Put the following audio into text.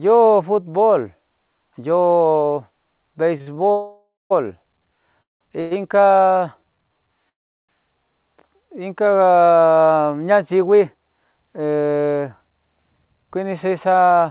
yo'o futbol, yo'ó beisbol, inka inka yayingui he kuini xhixá'a